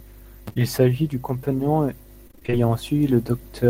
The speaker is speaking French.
Il s'agit du compagnon ayant suivi le Docteur